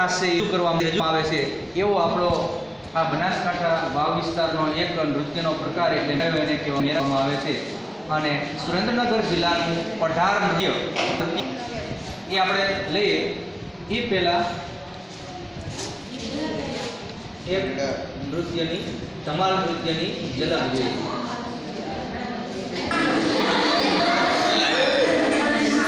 રાસ છે એ રજૂ કરવામાં આવે છે એવો આપણો આ બનાસકાંઠા વાવ વિસ્તારનો એક નૃત્યનો પ્રકાર એટલે મેરાયો એને કહેવામાં આવે છે અને સુરેન્દ્રનગર જિલ્લાનું પઢાર નૃત્ય એ આપણે લઈએ એ પહેલાં એક નૃત્યની ધમાલ નૃત્યની ઝલક જોઈએ